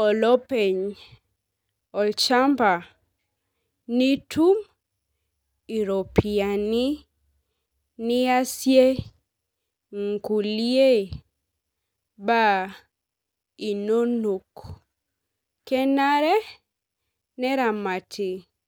olepeny olchamba nitum iropiani niyasie inkulie baa inonok kenare neramati